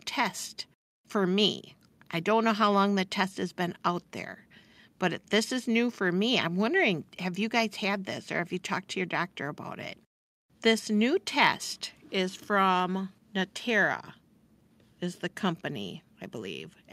test for me. I don't know how long the test has been out there, but if this is new for me. I'm wondering have you guys had this or have you talked to your doctor about it? This new test is from Natera, is the company, I believe.